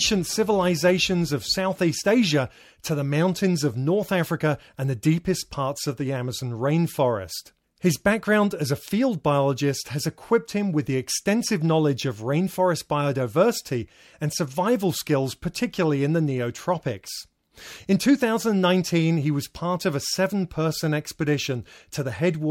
ancient civilizations of Southeast Asia to the mountains of North Africa and the deepest parts of the Amazon rainforest. His background as a field biologist has equipped him with the extensive knowledge of rainforest biodiversity and survival skills, particularly in the neotropics. In 2019, he was part of a seven person expedition to the headwaters